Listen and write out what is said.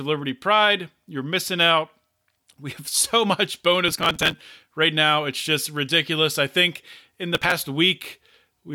of Liberty Pride, you're missing out. We have so much bonus content right now; it's just ridiculous. I think in the past week, we've